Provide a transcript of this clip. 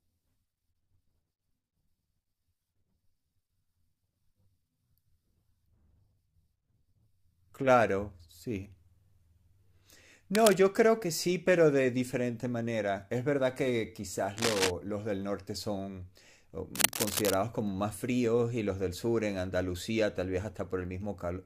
Claro, sí. No, yo creo que sí, pero de diferente manera. Es verdad que quizás lo- los del norte son oh, considerados como más fríos y los del sur en Andalucía, tal vez hasta por el mismo cal-